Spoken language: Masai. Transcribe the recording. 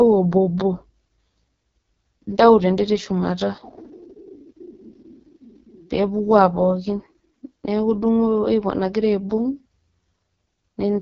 obobo, intau tede teshumata, pee epuku aapokin. neeku idung'u ewueji negira aibung'